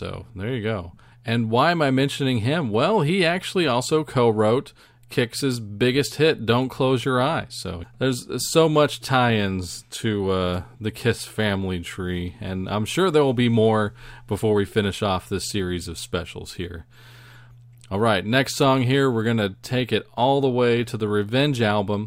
So there you go. And why am I mentioning him? Well, he actually also co wrote Kix's biggest hit, Don't Close Your Eyes. So there's so much tie ins to uh, the Kiss family tree, and I'm sure there will be more before we finish off this series of specials here. All right, next song here, we're going to take it all the way to the Revenge album